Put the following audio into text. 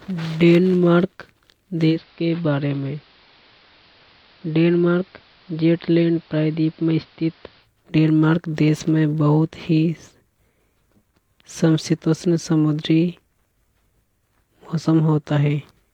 डेनमार्क देश के बारे मे डेनमार्क जेटलैंड प्रायद्वीप में स्थित डेनमार्क देश में बहुत ही समशीतोष्ण समुद्री मौसम होता है।